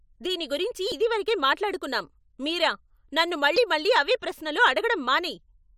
దీని గురించి ఇదివరకే మాట్లాడుకున్నాం, మీరా! నన్ను మళ్లీ మళ్లీ అవే ప్రశ్నలు అడగడం మానేయ్.